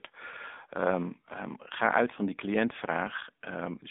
Ehm, ehm, ga uit van die cliëntvraag. Ehm, zoek